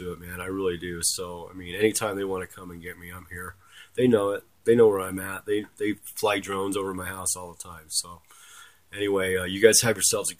to it, man. I really do. So, I mean, anytime they want to come and get me, I'm here. They know it. They know where I'm at. They, they fly drones over my house all the time. So, anyway, uh, you guys have yourselves a